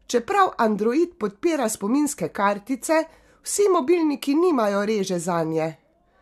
Čeprav android podpira spominske kartice, vsi mobilniki nimajo reže zanje.